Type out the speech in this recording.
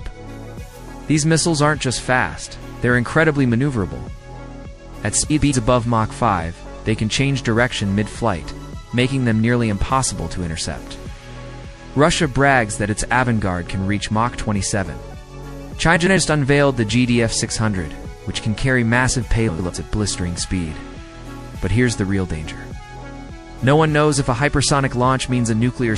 These missiles aren't just fast, they're incredibly maneuverable. At speeds above Mach 5, they can change direction mid-flight, making them nearly impossible to intercept. Russia brags that its Avangard can reach Mach 27. China just unveiled the GDF 600, which can carry massive payloads at blistering speed. But here's the real danger. No one knows if a hypersonic launch means a nuclear